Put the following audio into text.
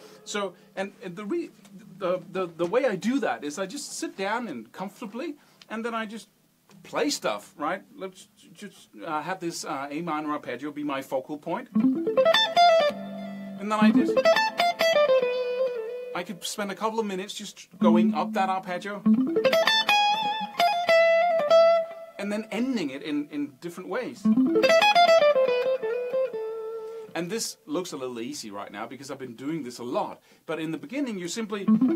So, and, and the, re, the, the, the way I do that is I just sit down and comfortably, and then I just play stuff, right? Let's just uh, have this uh, A minor arpeggio be my focal point. And then I just... I could spend a couple of minutes just going up that arpeggio and then ending it in, in different ways. And this looks a little easy right now because I've been doing this a lot. But in the beginning, you simply.